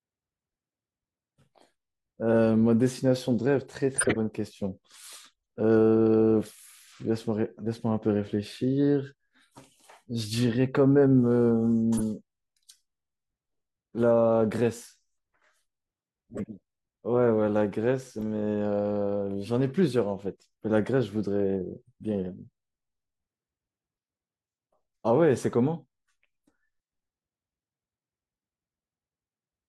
Euh, ma destination de rêve, très très bonne question. Euh, pff, laisse-moi ré- laisse-moi un peu réfléchir. Je dirais quand même euh, la Grèce. La- Ouais, ouais, la Grèce, mais euh, j'en ai plusieurs en fait. Mais la Grèce, je voudrais bien. y aller. Ah ouais, c'est comment?